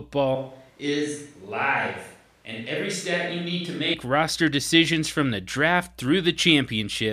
football, is live. And every stat you need to make roster decisions from the draft through the championship